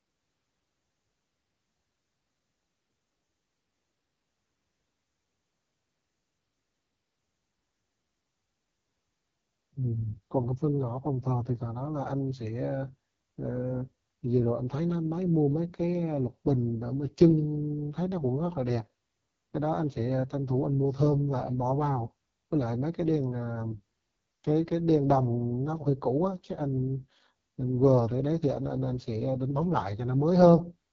Ừ. Còn cái phần ngõ phòng thờ thì cả đó là anh sẽ ờ, vừa rồi anh thấy nó mấy mua mấy cái ờ, lục bình để mà trưng thấy nó cũng rất là đẹp cái đó anh sẽ ờ, tranh thủ anh mua thơm và anh bỏ vào với lại mấy cái đèn à, cái cái đèn đồng nó hơi cũ á chứ anh, anh vừa tới đấy thì anh anh anh sẽ đánh bóng lại cho nó mới hơn